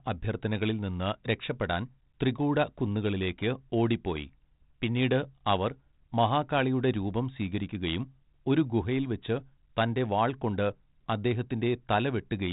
അഭ്യർഥനകളിൽ നിന്ന് രക്ഷപ്പെടാൻ ത്രികൂട കുന്നുകളിലേക്ക് ഓടിപ്പോയി, പിന്നീട് അവർ മഹാകാളിയുടെ രൂപം സ്വീകരിക്കുകയും ഒരു ഗുഹയിൽ വച്ച് തന്റെ വാൾ കൊണ്ട് അദ്ദേഹത്തിന്റെ തല വെട്ടുകയും